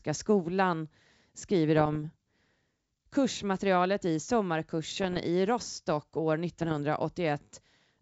skolan skriver de Kursmaterialet i sommarkursen i Rostock år 1981